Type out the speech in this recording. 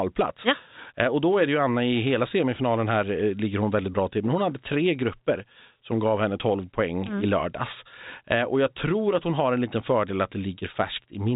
finalplats. Ja. Eh, och då är det ju Anna i hela semifinalen här eh, ligger hon väldigt bra till. Men hon hade tre grupper som gav henne 12 poäng mm. i lördags. Eh, och jag tror att hon har en liten fördel att det ligger färskt i